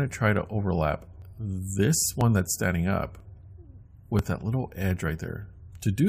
going to try to overlap this one that's standing up with that little edge right there. To do